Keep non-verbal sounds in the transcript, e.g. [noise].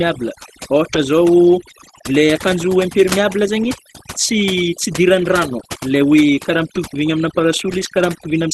impermeable a, ôhatra zao [hesitation] le ankanjo impermeable zegny tsy [hesitation] ts'idirany rano, lay oe karaha ampitovitovigny amina parasoly izy kara ampitovigny amina